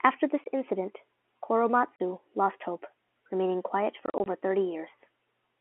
After this incident Korematsu lost hope, remaining quiet for over thirty years.